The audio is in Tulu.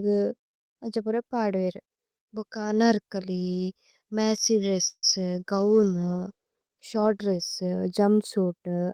അന്ഛ പ്രഏ। പദ്വേരു ഭുക അനര്കലി, മേസ്സ്യ് dress, gown, short. Dress jumpsuit